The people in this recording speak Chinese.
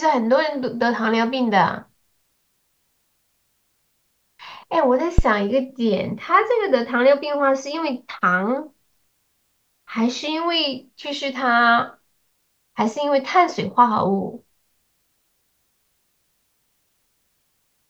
实很多人都得糖尿病的。哎，我在想一个点，他这个得糖尿病的话，是因为糖，还是因为就是他，还是因为碳水化合物？